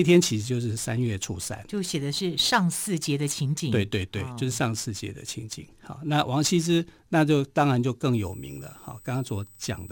天其实就是三月初三，就写的是上巳节的情景。对对对，就是上巳节的情景。好，那王羲之那就当然就更有名了。好，刚刚所讲的